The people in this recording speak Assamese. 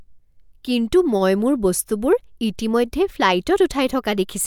কিন্তু মই মোৰ বস্তুবোৰ ইতিমধ্যে ফ্লাইতত উঠাই থকা